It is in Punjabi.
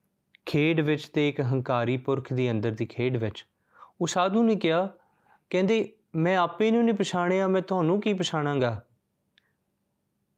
ਖੇਡ ਵਿੱਚ ਤੇ ਇੱਕ ਹੰਕਾਰੀ ਪੁਰਖ ਦੀ ਅੰਦਰ ਦੀ ਖੇਡ ਵਿੱਚ ਉਹ ਸਾਧੂ ਨੇ ਕਿਹਾ ਕਹਿੰਦੇ ਮੈਂ ਆਪੇ ਨੂੰ ਨਹੀਂ ਪਛਾਣਿਆ ਮੈਂ ਤੁਹਾਨੂੰ ਕੀ ਪਛਾਣਾਂਗਾ